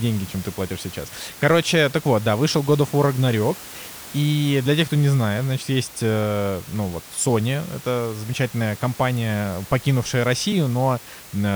деньги, чем ты платишь сейчас. Короче, так вот, да, вышел God of War Ragnarok, и для тех, кто не знает, значит, есть, э, ну вот, Sony, это замечательная компания, покинувшая Россию, но э,